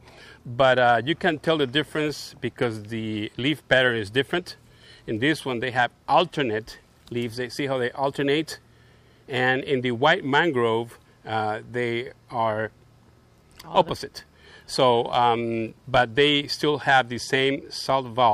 But uh, you can tell the difference because the leaf pattern is different. In this one, they have alternate leaves. They see how they alternate. And in the white mangrove, uh, they are All opposite. So, um, but they still have the same salt